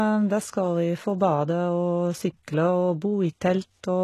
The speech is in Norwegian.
Da skal vi få bade og sykle og bo i telt